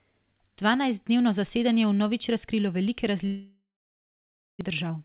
Dvanajstdnevno zasedanje je vnovič razkrilo velike razlike držav.